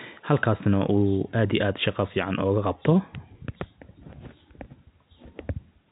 aad sahqo ugu qabto